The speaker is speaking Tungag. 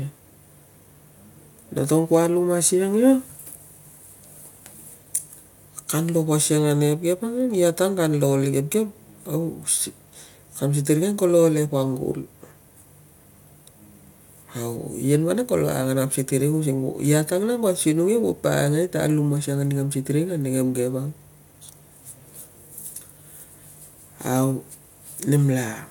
ia. Na taun ku alum asiang ia, kan lum asiang ane kebkeb vanang, iat ang kon lo ol ane kebkeb au, kam sitiring ang konlo ol e pangkul, au ien vanang kolo angan kam sitiring using iat ang nang kio asinong ia ko pakangai ta alum asiang ani kam sitiring ane kebkeb ang. Au, nem la